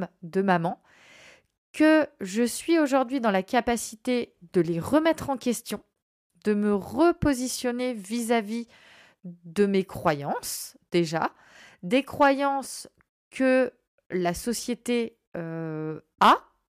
de maman, que je suis aujourd'hui dans la capacité de les remettre en question de me repositionner vis-à-vis de mes croyances déjà, des croyances que la société euh, a